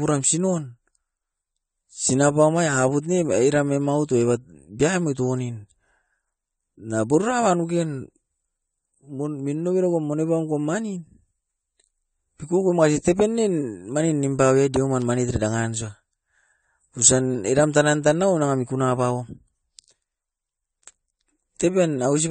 kapuram sinua sinapam ai abut nem era memautu evat biamui tounin. Na boraun gen mun mino oira wan monepam kom mani pikoamai tepen nen manin nimpaoit deuman manit era dangan usa. Usan eram tan nan tanau era na mikuna baua, tepen ausipan,